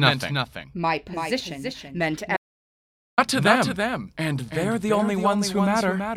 meant nothing. My position meant Not to them. And they're the only ones who matter